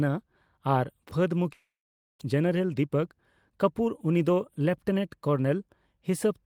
ᱞᱮᱱᱟ ᱟᱨ ᱯᱷᱟᱹᱫᱽ ᱢᱩᱠᱷᱤᱭᱟᱹ ᱡᱮᱱᱟᱨᱮᱞ ᱫᱤᱯᱚᱠ ᱠᱟᱯᱩᱨ ᱩᱱᱤᱫᱚ ᱞᱮᱯᱴᱮᱱᱮᱴ ᱠᱚᱨᱱᱮᱞ ᱦᱤᱥᱟᱹᱵᱽᱛᱮ